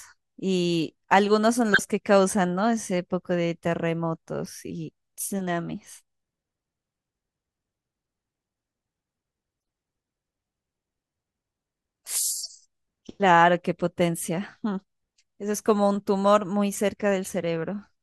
Y algunos son los que causan, ¿no? Ese poco de terremotos y tsunamis. Claro, qué potencia. Eso es como un tumor muy cerca del cerebro.